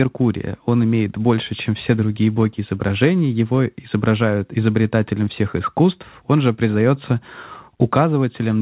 Меркурия. Он имеет больше, чем все другие боги изображений, его изображают изобретателем всех искусств, он же признается указывателем